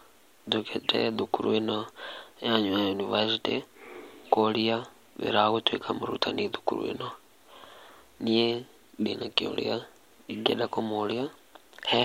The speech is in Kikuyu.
njũkĩte thukuru ĩno yanyu ya yunibacĩtĩ, kũria wĩra wa gũtuĩka mũrutani thukuru ĩno. Niĩ ndĩnakĩũria ingĩenda kũmũria. He